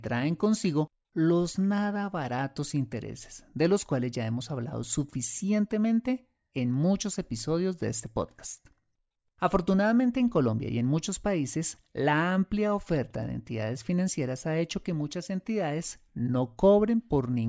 traen consigo los nada baratos intereses, de los cuales ya hemos hablado suficientemente en muchos episodios de este podcast. Afortunadamente en Colombia y en muchos países, la amplia oferta de entidades financieras ha hecho que muchas entidades no cobren por